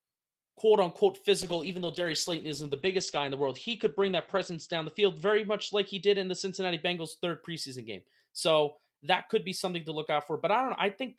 quote unquote physical, even though Darius Slayton isn't the biggest guy in the world, he could bring that presence down the field very much like he did in the Cincinnati Bengals third preseason game. So that could be something to look out for. But I don't know. I think